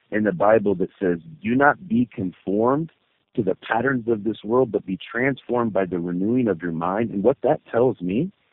in the Bible that says, "Do not be conformed." to the patterns of this world, but be transformed by the renewing of your mind. And what that tells me